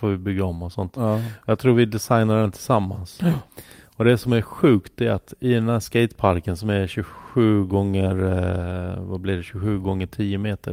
får vi bygga om och sånt. Ja. Jag tror vi designade den tillsammans. Ja. Och det som är sjukt är att i den här skateparken som är 27 27 gånger, eh, vad blir det, 27 gånger 10 meter.